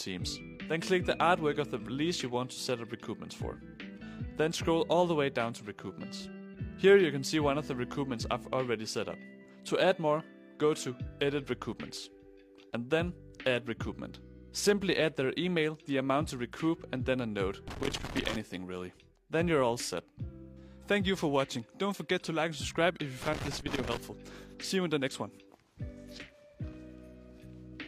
Teams. Then click the artwork of the release you want to set up recoupments for. Then scroll all the way down to recoupments. Here you can see one of the recoupments I've already set up. To add more, go to Edit Recoupments. And then Add Recoupment. Simply add their email, the amount to recoup, and then a note, which could be anything really. Then you're all set. Thank you for watching. Don't forget to like and subscribe if you found this video helpful. See you in the next one.